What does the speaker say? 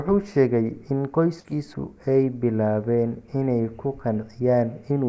wuxuu sheegay in qoyskiisu ay bilaabeen inay ku qanciyaan inuu